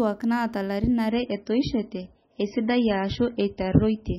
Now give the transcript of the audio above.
naata ilarin aare etoishote esidai aashu etarrueitie